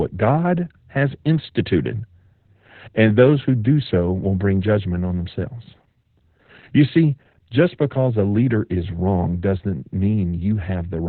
what God has instituted, and those who do so will bring judgment on themselves. You see, just because a leader is wrong doesn't mean you have the